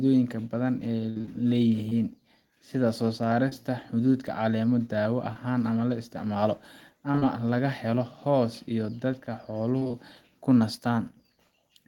faa’iidooyinka badan ee ay leeyihiin sida soo saarista hadhuudh, caleemo daawo ahaan loo isticmaalo, ama in laga helo hoos ay dadka iyo xooluhu ku nastaan.